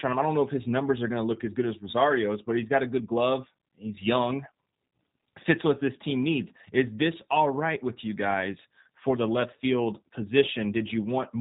on him. I don't know if his numbers are going to look as good as Rosario's, but he's got a good glove. He's young fits what this team needs. Is this all right with you guys for the left field position? Did you want